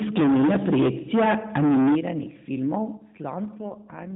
sklenila projekcija animiranih filmov Slon po